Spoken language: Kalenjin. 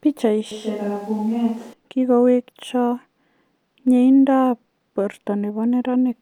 Pichaiisiek ab uungat: Kigowechog' miindoab borto nebo neeraanik.